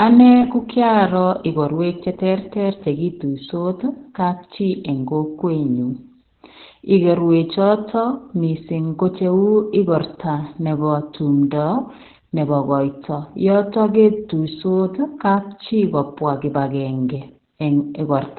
Anne ko kiaroo igorwek cheterter chegitoisot kapchi eng kokwenyu. Igorwe choto mising ko cheu igorta nebo tumndo nebo koito. Yotok ketuisot kapchi kopwa kipagenge eng igorta